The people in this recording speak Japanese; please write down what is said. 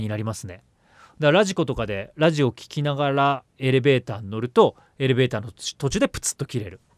になりますねだからラジコとかでラジオ聴きながらエレベーターに乗るとエレベーターの途中でプツッと切れる